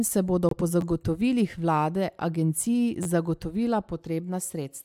se bodo po zagotovilih vlade agenciji zagotovila potrebna sredstva.